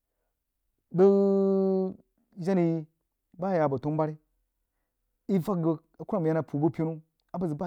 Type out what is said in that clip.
bəg jenah yi bah yi bph tanubari yo vak bəg a kurumam puuh bəg pinu ri a bəg zəg bah